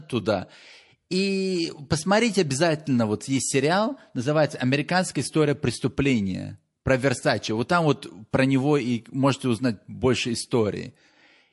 туда. И посмотрите обязательно, вот есть сериал, называется «Американская история преступления» про Версачи. Вот там вот про него и можете узнать больше истории.